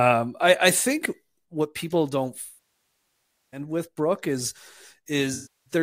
Um, I, I think what people don't with Brooke is is